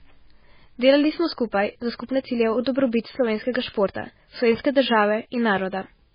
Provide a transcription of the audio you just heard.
Delali smo skupaj, za skupne cilje v dobrobit slovenskega športa, slovenske države in naroda.